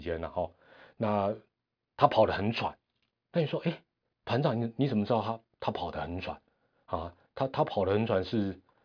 间呢，哈。那他跑得很喘。那你说，哎，团长，你你怎么知道他他跑得很喘？啊，他他跑得很喘是